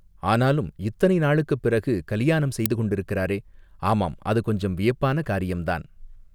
ஆனாலும் இத்தனை நாளைக்குப் பிறகு கலியாணம் செய்து கொண்டிருக்கிறாரே ஆமாம் அது கொஞ்சம் வியப்பான காரியம்தான்.